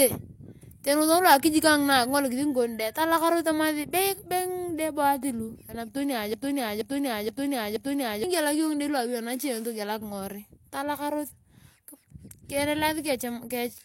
tani ngitunga lu akijij kangina kingolikis ngikon dee talakanos tamasi be ngide bo kaa ti lu enapito niajokon kigialak iyo ngide lu awi anache togilak nguorui talakaros kiendeleasi ke